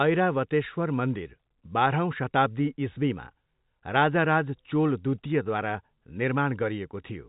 ऐरावतेश्वर मन्दिर बाह्रौँ शताब्दी इस्वीमा राजाराज चोल द्वितीयद्वारा निर्माण गरिएको थियो।